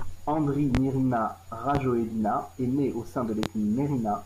Andry Nirina Rajoelina est né au sein de l'ethnie merina